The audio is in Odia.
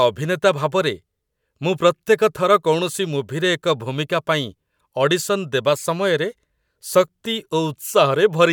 ଅଭିନେତା ଭାବରେ, ମୁଁ ପ୍ରତ୍ୟେକ ଥର କୌଣସି ମୁଭିରେ ଏକ ଭୂମିକା ପାଇଁ ଅଡିସନ୍ ଦେବା ସମୟରେ ଶକ୍ତି ଓ ଉତ୍ସାହରେ